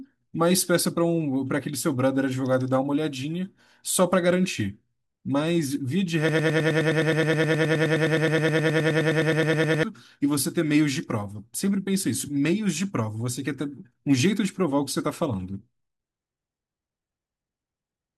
mas peça para um, para aquele seu brother advogado dar uma olhadinha só para garantir. Mas, via de regra, e você ter meios de prova. Sempre pensa isso, meios de prova. Você quer ter um jeito de provar o que você está falando.